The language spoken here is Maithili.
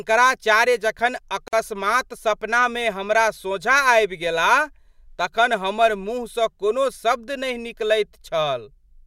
शङ्कराचार्य जखन अकस्मात् सपनामे हमरा सोझाँ आबि गेलाह तखन हमर मुहसँ कोनो शब्द नहि निकलैत छल।